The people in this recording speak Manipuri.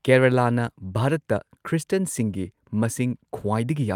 ꯀꯦꯔꯂꯥꯅ ꯚꯥꯔꯠꯇ ꯈ꯭ꯔꯤꯁꯇꯤꯌꯟꯁꯤꯡꯒꯤ ꯃꯁꯤꯡ ꯈ꯭ꯋꯥꯏꯗꯒꯤ